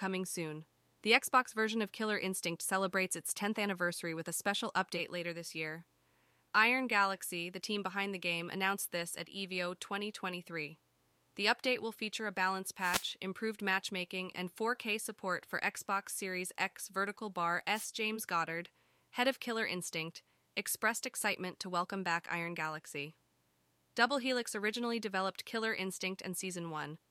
coming soon. The Xbox version of Killer Instinct celebrates its 10th anniversary with a special update later this year. Iron Galaxy, the team behind the game, announced this at EVO 2023. The update will feature a balance patch, improved matchmaking, and 4K support for Xbox Series X vertical bar S. James Goddard, head of Killer Instinct, expressed excitement to welcome back Iron Galaxy. Double Helix originally developed Killer Instinct and Season 1,